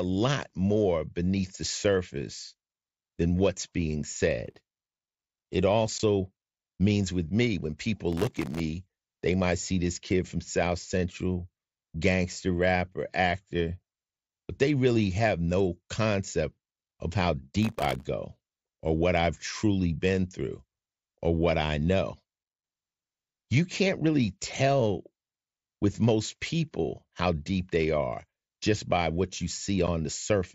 lot more beneath the surface than what's being said. It also means with me, when people look at me, they might see this kid from South Central, gangster rapper, actor, but they really have no concept of how deep I go or what I've truly been through or what I know. You can't really tell with most people how deep they are just by what you see on the surface.